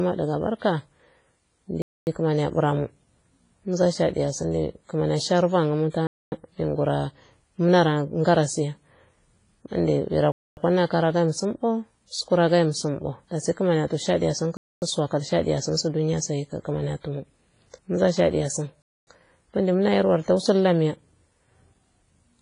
a bara mo mza shadeyaso kuma a sharbu mbara wal kiya mmara ngana siye unde kunani innaka mashadeyaso kunde muna yerwa torsulnamniya